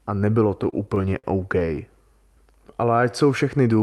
a nebylo to úplně OK. Ale ať jsou všechny